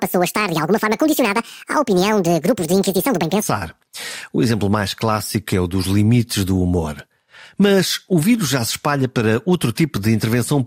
passou a estar, de alguma forma, condicionada à opinião de grupos de inquisição do bem-pensar. O exemplo mais clássico é o dos limites do humor. Mas o vírus já se espalha para outro tipo de intervenção